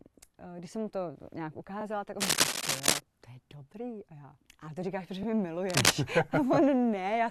eh, když jsem to nějak ukázala, tak on mi říkal, ty jo, to je dobrý. A já, a to říkáš, protože mi miluješ. A on, ne, já